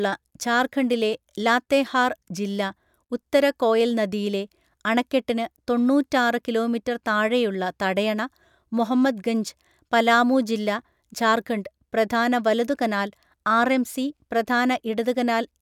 ഝാർഖണ്ഡിലെ ലാത്തേഹാർ ജില്ല ഉത്തര കോയൽ നദിയിലെ, അണക്കെട്ടിന് തൊണ്ണൂറ്റാറ് കിലോമീറ്റർ താഴെയുള്ള തടയണ മുഹമ്മദ്ഗഞ്ച്, പലാമു ജില്ല, ഝാർഖണ്ഡ്, പ്രധാന വലതു കനാൽ ആർഎംസി, പ്രധാന ഇടത് കനാൽ